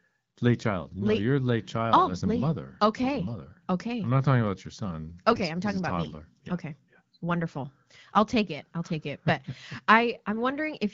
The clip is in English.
Late child. No, late. you're late child oh, as a late. mother. Okay, a mother. Okay. I'm not talking about your son. Okay, he's, I'm talking about toddler. me. Yeah. Okay. Wonderful. I'll take it. I'll take it. But I I'm wondering if